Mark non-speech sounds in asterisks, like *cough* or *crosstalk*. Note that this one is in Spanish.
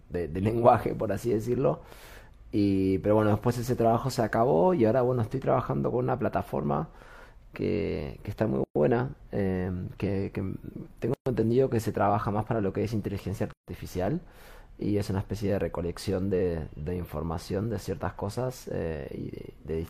de, de *laughs* lenguaje, por así decirlo. Y, pero bueno, después ese trabajo se acabó y ahora, bueno, estoy trabajando con una plataforma que, que está muy buena, eh, que, que tengo entendido que se trabaja más para lo que es inteligencia artificial y es una especie de recolección de, de información de ciertas cosas eh, y de, de